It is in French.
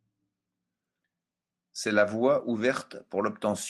C'est la voie ouverte pour l'obtention